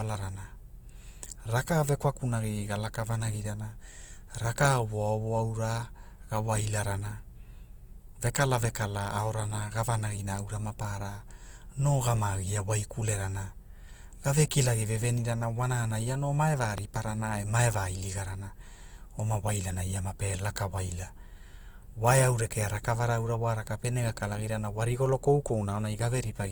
walarana, raka vekwaku nagi ga laka vanagirana, raka awoawo aura gawailara na, vekala vekala aoranage vanagi aura maparara, no gama gia waikulerana gave kilagi vevenirana wanana ia no ma e va riparana e ma e va iligarana oma wailanai ia mape laka waila, wa e au rekearakavara aura wa raka pene ga kalagirana wa rigolo koukouna aonai gave ripagi